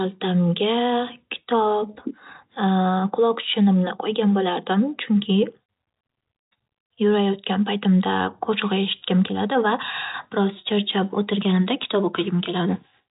xaltamga kitob quloqchinimni qo'ygan bo'lardim. Chunki yurayotgan paytimda qoshig' eshitgim keladi va biroz charchab o'tirganimda kitob o'qigim keladi.